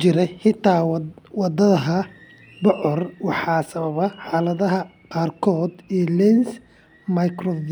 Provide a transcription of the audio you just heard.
jira hidda-wadaha BCOR waxay sababaan xaaladaha qaarkood ee Lenz